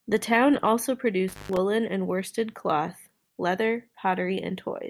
The town also produced woolen and worsted cloth, leather, pottery, and toys.